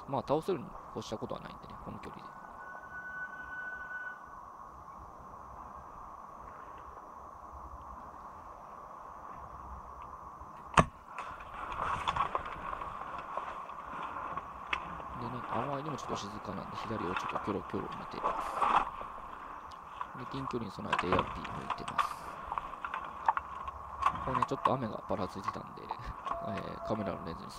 まあ倒せるに越したことはないんでねこの距離でで、なんかあまりにもちょっと静かなんで、左をちょっとキョロキョロ見てます。で、近距離に備えてエアピー抜いてます。これね、ちょっと雨がばらついてたんで、えー、カメラのレンズに水